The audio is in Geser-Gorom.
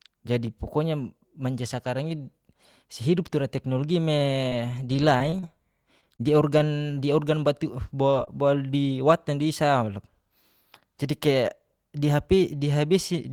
jadi, pokonya mancia sakarang i si hidup tura teknologi me di la i di organ di organ batu bo bo di watan di sa loka. jadi kaya di hp